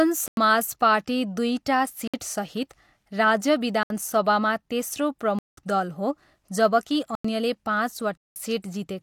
समाज पार्टी दुईटा सिटसहित राज्य विधानसभामा तेस्रो प्रमुख दल हो जबकि अन्यले पाँचवटा सिट जितेका